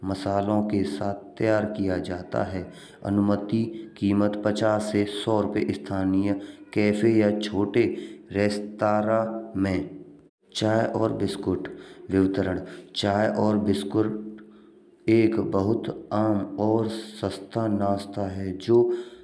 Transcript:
मसालों के साथ तैयार किया जाता है। अनुमति कीमत पचास से एक सौ रुपये। स्थानीय कैफे छोटे रेस्टरा में और चाय और बिस्किट वितरण: चाय और बिस्किट एक बहुत आम और सस्तो नाश्ता है। जो